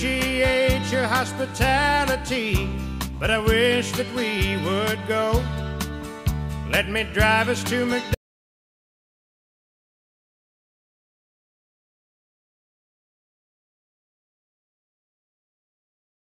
appreciate your hospitality, but I wish that we would go. Let me drive us to McDonald's